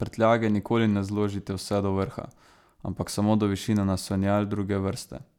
Prtljage nikoli ne zložite vse do vrha, ampak samo do višine naslonjal druge vrste.